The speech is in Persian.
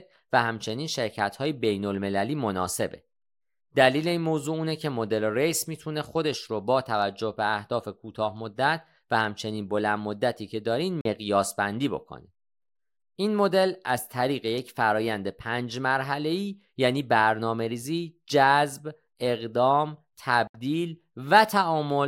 و همچنین شرکت های بین المللی مناسبه. دلیل این موضوع اونه که مدل ریس میتونه خودش رو با توجه به اهداف کوتاه مدت و همچنین بلند مدتی که دارین مقیاس بندی بکنه. این مدل از طریق یک فرایند پنج مرحله ای یعنی برنامه ریزی، جذب، اقدام، تبدیل و تعامل